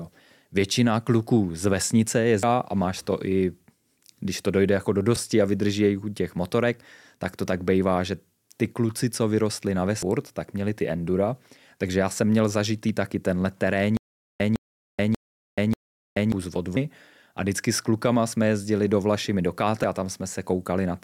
jo. Většina kluků z vesnice jezdí endura a máš to i, když to dojde jako do dospělosti a vydrží jej u těch motorek, tak to tak bývá, že ty kluci, co vyrostli na vesnici furt, tak měli ty endura. Takže já jsem měl zažitý taky tenhle terénní kus od Vlašimi, a vždycky s klukama jsme jezdili do Vlašimi do KTMky a tam jsme se koukali na ty